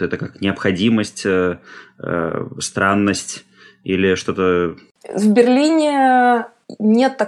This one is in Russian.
это как необходимость, э, э, странность или что-то... В Берлине нет